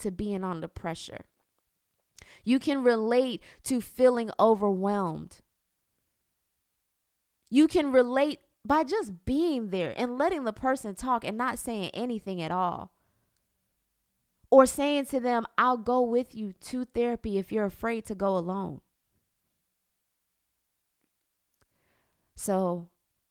to being under pressure. You can relate to feeling overwhelmed. You can relate by just being there and letting the person talk and not saying anything at all. Or saying to them, I'll go with you to therapy if you're afraid to go alone. So